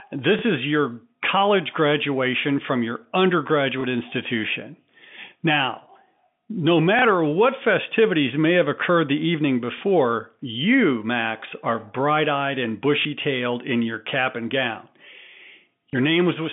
This is your college graduation from your undergraduate institution. Now, no matter what festivities may have occurred the evening before, you, Max, are bright eyed and bushy tailed in your cap and gown. Your name was,